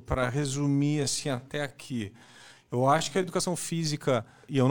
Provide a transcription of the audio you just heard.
para resumir assim até aqui, eu acho que a educação física, e eu